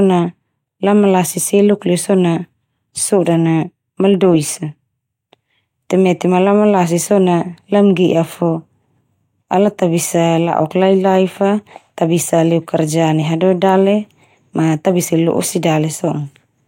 na lamalasi seluk leu so na sodan na maldois a. Te metema lamalasi so na lamngge'a, fo ala tabisa la'ok lai-lai fa ta bisa leu karja nai hadoe dale, ma tabisa leu lo osi dale so'on.